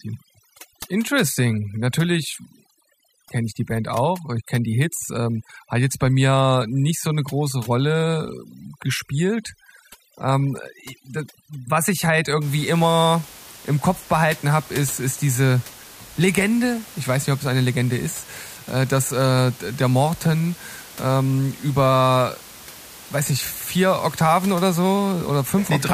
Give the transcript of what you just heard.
Interesting. Natürlich kenne ich die Band auch, ich kenne die Hits, ähm, hat jetzt bei mir nicht so eine große Rolle gespielt. Ähm, äh, was ich halt irgendwie immer im Kopf behalten habe, ist, ist diese Legende, ich weiß nicht, ob es eine Legende ist, äh, dass äh, der Morten ähm, über, weiß ich, vier Oktaven oder so oder fünf nee, Oktaven